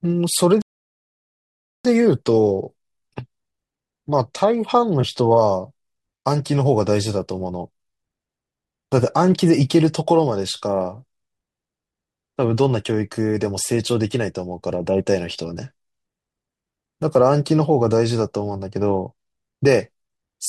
うん、それで言うと、まあ大半の人は暗記の方が大事だと思うの。だって暗記でいけるところまでしか、多分どんな教育でも成長できないと思うから、大体の人はね。だから暗記の方が大事だと思うんだけど、で、